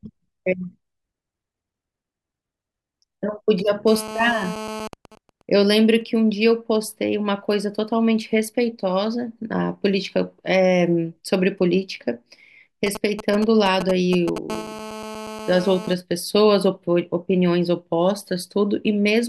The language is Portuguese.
não podia postar. Eu lembro que um dia eu postei uma coisa totalmente respeitosa na política, é, sobre política, respeitando o lado aí das outras pessoas, opo- opiniões opostas, tudo, e mesmo